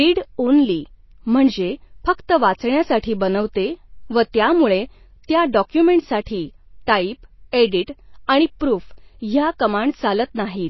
Read only म्हणजे फक्त वाचण्यासाठी बनवते व त्यामुळे त्या डॉक्युमेंटसाठी टाईप एडीट आणि प्रूफ हया कमांड चालत नाहीत.